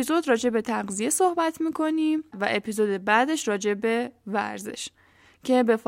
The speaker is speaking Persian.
اپیزود راجع به تغذیه صحبت میکنیم و اپیزود بعدش راجع به ورزش که به